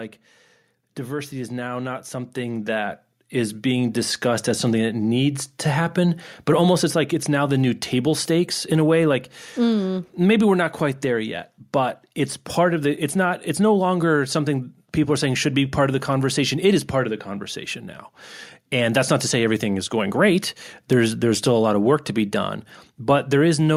like diversity is now not something that is being discussed as something that needs to happen, but almost it's like it's now the new table stakes in a way. Like mm. maybe we're not quite there yet, but it's part of the. It's not. It's no longer something people are saying should be part of the conversation. It is part of the conversation now, and that's not to say everything is going great. There's there's still a lot of work to be done, but there is no